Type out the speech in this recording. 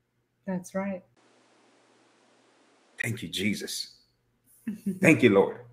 That's right. Thank you, Jesus. Thank you, Lord.